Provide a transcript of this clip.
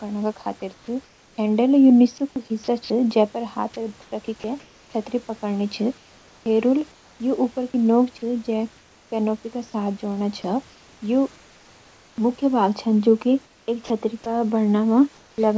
पकड़णा का खातिर छ। हैंडल – यू नीस कु हिस्सा छ, जे पर हाथ रखके छतरी पकड़नी छ। फेरूल – यू ऊपर की नोक छ, जे कैनोपी का साथ जोड़णा छ। यू मुख्य भाग छन, जु की एक छतरी का बनाणा मा लागनी